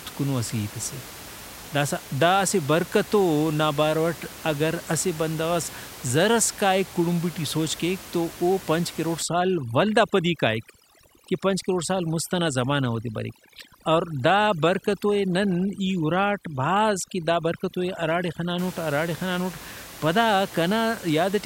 مُتکنو اسہ ہیت سے۔ داسہ دا اسہ برکتو نا باروٹ اگر اسہ بندغس زرس کائک کُڑمبی ٹی سوچ کیک تو او پنچ کروڑ سال ولدا پدی کائک کہ پنچ کروڑ سال مُست ئنا زمانہ اودے بریک۔ اور دا برکتو ئے نن ای ہُراٹ بھاز کہ دا برکتو ئے ہراڑے خنانُٹ ہراڑے خنانُٹ پدا کنا یاد